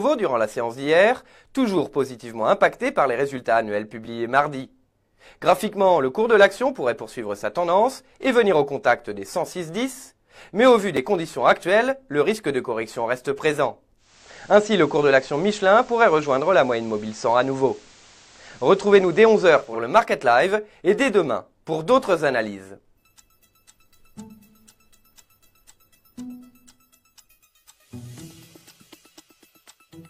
nouveau durant la séance d'hier, toujours positivement impacté par les résultats annuels publiés mardi. Graphiquement, le cours de l'action pourrait poursuivre sa tendance et venir au contact des 106,10, mais au vu des conditions actuelles, le risque de correction reste présent. Ainsi, le cours de l'action Michelin pourrait rejoindre la moyenne mobile 100 à nouveau. Retrouvez-nous dès 11h pour le Market Live et dès demain pour d'autres analyses. Thank